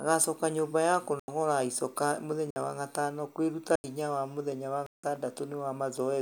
Agacoka nyũmba ya kũnogora icoka muthenya wa gatano kwĩruta hinya na mũthenya wa gatandatũ ni wa mazoezi